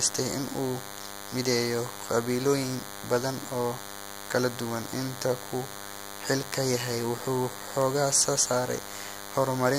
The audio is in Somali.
guulaystay in uu mideeyo qabiilooyin badan oo kala duwan. Intii uu xilka hayay wuxuu xoogga saaray horumarinta